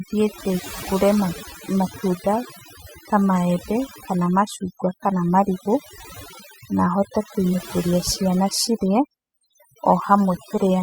thiĩ ndĩ ngũre matunda ta maembe, kana macungwa, kana marigũ, na hote kũinũkĩria ciana cirie, o hamwe tũrĩanĩre